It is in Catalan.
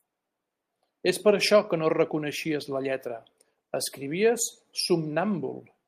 És per això que no reconeixies la lletra: escrivies somnàmbul.